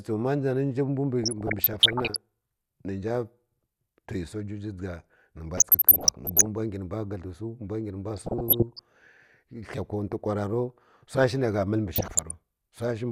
tsə-tsəw ma na na nji mbw mbw mbə shafa ra na ni nja twi sojoji dʒiga ni nbwa tsəkətə mbw ghəng don mbw ngi ni mbw badl wsu mbw ngi ni mbw siw hi kontə kwara ro wsa shiw nə gha məl ambə shafa ro ʒa shiw